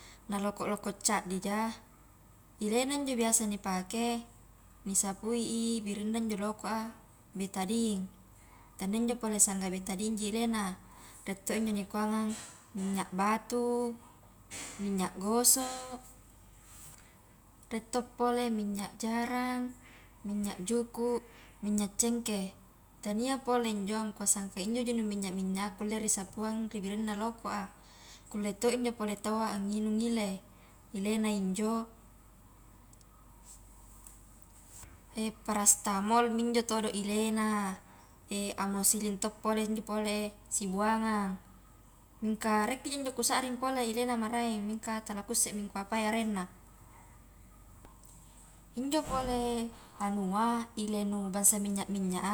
na loko-loko caddija, ilena njo biasa nipake nisapui i birinna injo loko a betadin, kan injo pole sangga betadinji ilena, rie to injo nikuangang minyak batu, minyak gosok, rie to pole minyak jarang, minyak juku, minyak cengkeh, tania pole njo ngkua sangka injoji nu minya-minya nu kulle risapuang ri birinna loko a, kulle to injo pole tawwa anginung ile, ilena injo e paracetamolmi injo todo ilena, amosilin to pole njo pole sibuangang, mingka riekkija injo kusaring pole ilena maraeng, mingka tala kussemi ngkua apai arenna, injo pole anua ile nu bansa minya-minya a